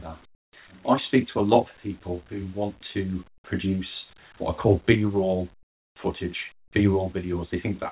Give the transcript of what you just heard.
that. I speak to a lot of people who want to produce what I call B roll footage, B roll videos. They think